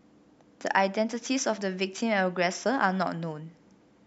the identities of the victim and aggressor are not known